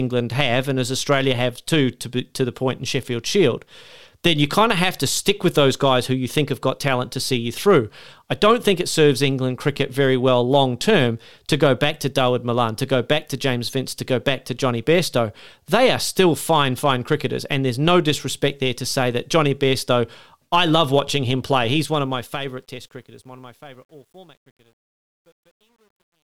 England have and as Australia have too, to, be, to the point in Sheffield Shield, then you kind of have to stick with those guys who you think have got talent to see you through. I don't think it serves England cricket very well long term to go back to Dawid Malan, to go back to James Vince, to go back to Jonny Bairstow. They are still fine, fine cricketers, and there's no disrespect there to say that Jonny Bairstow. I love watching him play. He's one of my favourite Test cricketers, one of my favourite all format cricketers. But for England to move